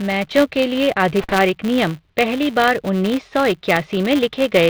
मैचों के लिए आधिकारिक नियम पहली बार उन्नीस सौ इक्यासी में लिखे गए